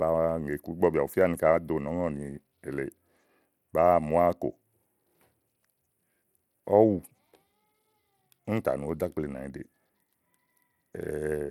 ba wa ŋè iku ígbɔ bìà bù fia ni kaɖi áàá do ákple nɔ̀ɔ́ŋɔ̀ni èle bàáa mùáwa kò. ɔ̀wù úní tà nù oɖo ákple nànyiɖeè